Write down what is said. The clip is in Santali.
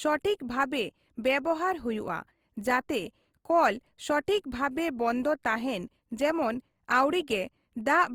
ᱥᱚᱴᱷᱤᱠ ᱵᱷᱟᱵᱮ ᱵᱮᱵᱚᱦᱟᱨ ᱦᱩᱭᱩᱜᱼᱟ ᱾ ᱡᱟᱛᱮ ᱠᱚᱞ ᱥᱚᱴᱷᱤᱠ ᱵᱷᱟᱵᱮ ᱵᱚᱱᱫᱚ ᱛᱟᱦᱮᱱ ᱡᱮᱢᱚᱱ ᱟᱹᱣᱲᱤ ᱜᱮ ᱫᱟᱜ